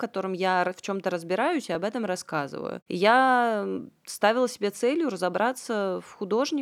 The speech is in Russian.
котором я в чем-то разбираюсь и об этом рассказываю. Я ставила себе целью разобраться в художестве